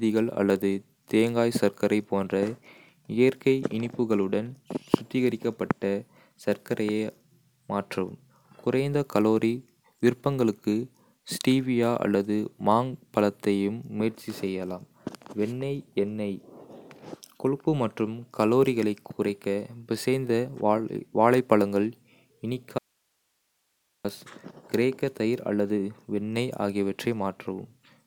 தேதிகள் அல்லது தேங்காய் சர்க்கரை போன்ற இயற்கை இனிப்புகளுடன் சுத்திகரிக்கப்பட்ட சர்க்கரையை மாற்றவும். குறைந்த கலோரி விருப்பங்களுக்கு ஸ்டீவியா அல்லது மாங்க் பழத்தையும் முயற்சி செய்யலாம். வெண்ணெய்/எண்ணெய் கொழுப்பு மற்றும் கலோரிகளைக் குறைக்க, பிசைந்த வாழைப்பழங்கள், இனிக்காத கிரேக்க தயிர் அல்லது வெண்ணெய் ஆகியவற்றை மாற்றவும்.